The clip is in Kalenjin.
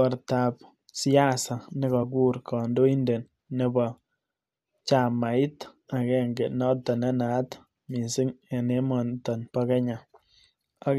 igortab siasa nekokur kondoidet nebo chamait akenge noton nenaat missing en emoniton bo kenya,